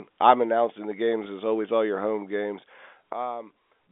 I'm announcing the games as always, all your home games. Um, but